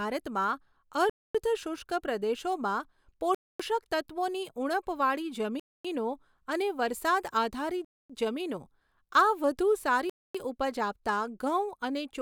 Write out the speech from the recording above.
ભારતમાં અર્ધ શુષ્ક પ્રદેશોમાં પોષક તત્ત્વોની ઉણપવાળી જમીનો અને વરસાદ આધારિત જમીનો આ વધુ સારી ઉપજ આપતા ઘઉં અને